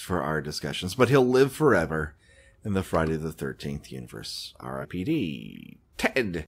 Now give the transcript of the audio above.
for our discussions, but he'll live forever in the Friday the 13th universe. RIPD. Ted.